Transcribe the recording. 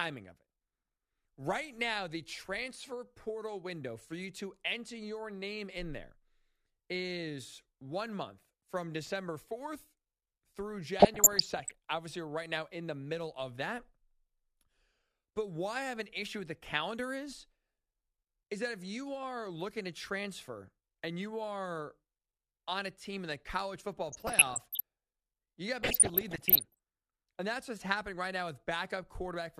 timing of it. Right now, the transfer portal window for you to enter your name in there is one month from December fourth through January second. Obviously, we're right now in the middle of that. But why I have an issue with the calendar is is that if you are looking to transfer and you are on a team in the college football playoff, you got to basically leave the team. And that's what's happening right now with backup quarterback for